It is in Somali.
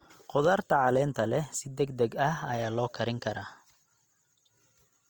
Khudaarta caleenta leh si degdeg ah ayaa loo karin karaa.